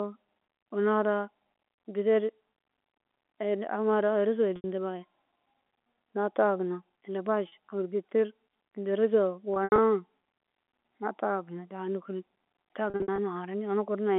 una ara gideru amma ôroza hilintiga êlebaj agirikîltir ôroza ye wonna ye ina ta ginna daha nûkunug ta ginna harani ini guru na